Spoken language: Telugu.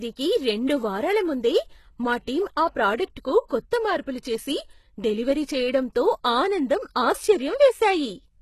తేదీకి రెండు వారాల ముందే మా టీం ఆ ప్రొడక్ట్కు కొత్త మార్పులు చేసి, డెలివరీ చేయడంతో ఆనందం, ఆశ్చర్యం వేశాయి.